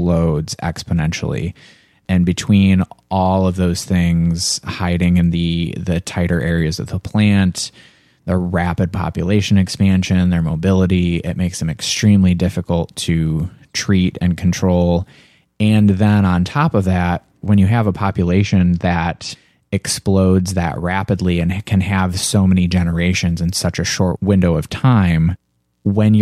explodes exponentially. And between all of those things hiding in the the tighter areas of the plant, their rapid population expansion, their mobility, it makes them extremely difficult to treat and control. And then on top of that, when you have a population that explodes that rapidly and can have so many generations in such a short window of time when